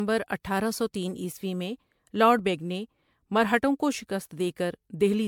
اٹھارہ سو تین عیسوی میں لارڈ بیگ نے مرہٹوں کو شکست دے کر دہلی